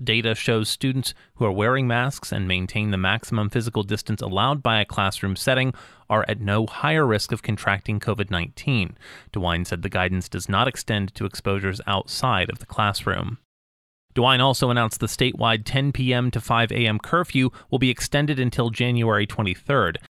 data shows students who are wearing masks and maintain the maximum physical distance allowed by a classroom setting are at no higher risk of contracting COVID 19. DeWine said the guidance does not extend to exposures outside of the classroom. DeWine also announced the statewide 10 p.m. to 5 a.m. curfew will be extended until January 23rd.